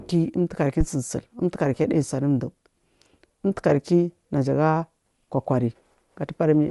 umyukari ki tsusil umtukarki anyi su anumdu, umtukari najaga kokari gadubarni